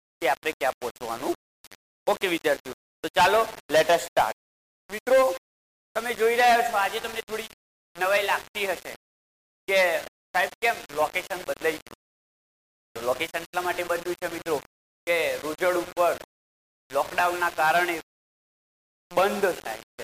કે આપણે ક્યાં પહોંચવાનું છે ઓકે વિદ્યાર્થીઓ તો ચાલો લેટર સ્ટાર્ટ મિત્રો તમે જોઈ રહ્યા છો આજે તમને થોડી નવાઈ લાગતી હશે કે સાહેબ કેમ લોકેશન બદલાઈ ગયું તો લોકેશન એટલા માટે બદલ્યું છે મિત્રો કે રોજડ ઉપર લોકડાઉનના કારણે બંધ થાય છે